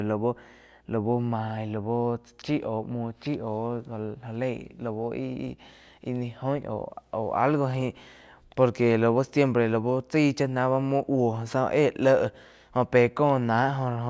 lau mai lau tsa chi au múo chi au jaléi ih-ih ni goí au oh algo jain por que lau siempre lau chái chá nah muo búo záh éh léh jo pe có náh joh